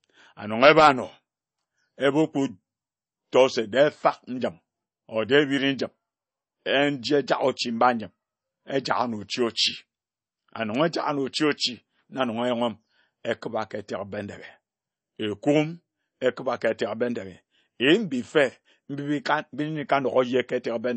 anoge eba ano ebokun tose je efak njim oje ebiri njim enjie ejak ochi mba njim ejak anor ochi ochi anonghe ejak anoe ochi cohi na nongho oyugim ekiba ka ejage Bendeghe ekum ekiba ka eteke Bendeghe eyin mbi mfe mbibe nka mbi nye ekanogho je ka eteke